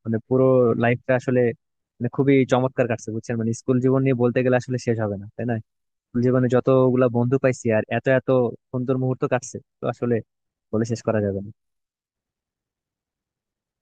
মানে পুরো লাইফটা আসলে মানে খুবই চমৎকার কাটছে বুঝছেন মানে স্কুল জীবন নিয়ে বলতে গেলে আসলে শেষ হবে না তাই না স্কুল জীবনে যতগুলা বন্ধু পাইছি আর এত এত সুন্দর মুহূর্ত কাটছে তো আসলে বলে শেষ করা যাবে না